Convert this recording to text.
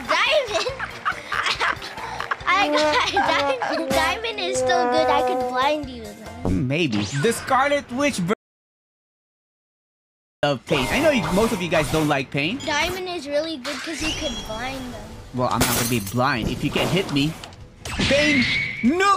I got, diamond is still good. I could blind you. Maybe. The Scarlet Witch versus love Pain. I know you, most of you guys don't like Pain. Diamond is really good because he can blind them. Well, I'm not gonna be blind. If you can't hit me, Pain Nook!